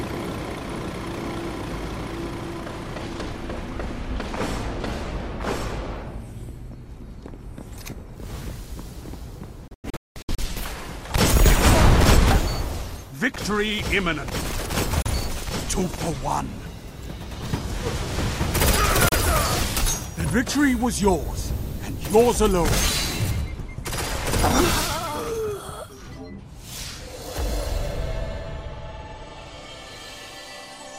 Victory imminent. Two for one. The victory was yours, and yours alone.